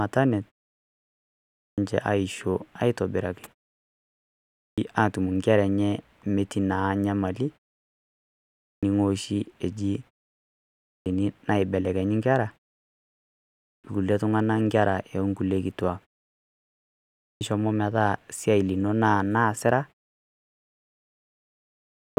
matanet ninche aishoo aitobiraki, atum inkera enye metii naa nyamali, nekining'oo oshi ajo isipitalini naibelekenyi inkera, inkulie tung'ana inkera o kulie kituak . tinishomo metaa siai lino naa naas ira,